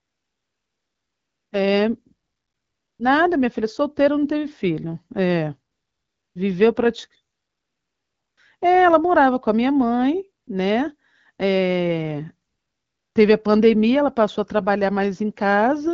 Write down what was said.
É, nada, minha filha, solteira não teve filho. É, viveu praticamente. É, ela morava com a minha mãe, né? É, Teve a pandemia, ela passou a trabalhar mais em casa,